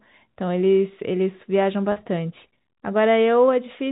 Então eles eles viajam bastante. Agora eu é difícil